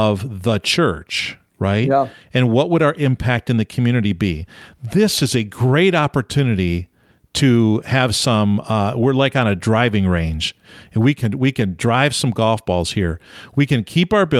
of the church? Right? Yeah. And what would our impact in the community be? This is a great opportunity to have some uh, we're like on a driving range and we can we can drive some golf balls here we can keep our